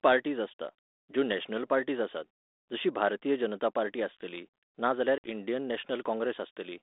parties आसता, ज्यो national parties आसात, जशी भारतीय जनता पार्टी आसतली, नाजाल्यार इंडियन नॅशनल काँग्रेस आसतली,